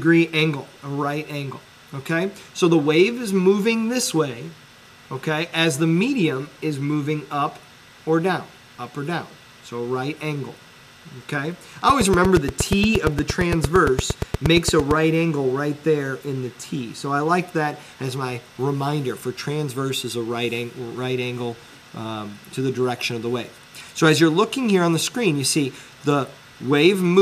degree angle, a right angle, okay? So the wave is moving this way, okay, as the medium is moving up or down up or down. So right angle. Okay? I always remember the T of the transverse makes a right angle right there in the T. So I like that as my reminder for transverse is a right, ang right angle um, to the direction of the wave. So as you're looking here on the screen, you see the wave